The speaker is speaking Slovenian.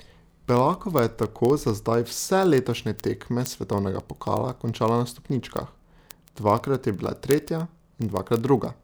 Belakova je tako za zdaj vse letošnje tekme svetovnega pokala končala na stopničkah, dvakrat je bila tretja in dvakrat druga.